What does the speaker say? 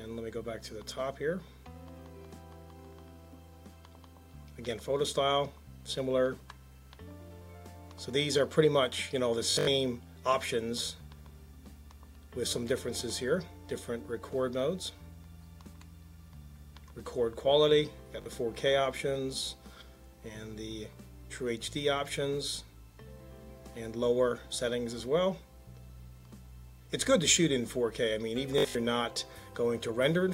and let me go back to the top here. Again, photo style, similar. So these are pretty much, you know, the same options with some differences here, different record modes. Record quality, got the 4K options and the True HD options and lower settings as well. It's good to shoot in 4K. I mean, even if you're not going to render in